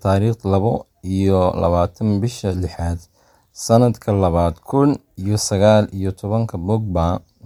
tariq labo iyo labataan bisha lixaad sanadka labada kun iyo sagal iyo tobanka Pogba,